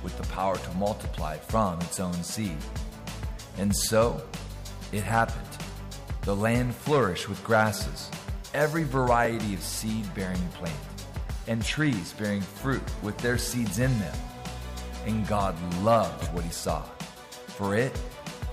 with the power to multiply from its own seed. And so it happened. The land flourished with grasses, every variety of seed bearing plant and trees bearing fruit with their seeds in them. And God loved what he saw, for it